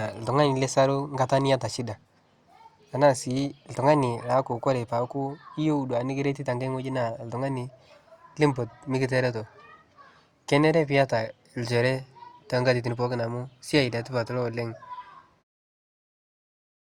oltung'ani lisaru nkata niataa shida ena sii oltungani ooyaku oree peeku iyieu nikiret nenkae wei naa oltungani liimpot mikitareto kenare piyata olchore tenakatitin pookin amu asiai ee tipat ina oleng` teneaku itaasa duo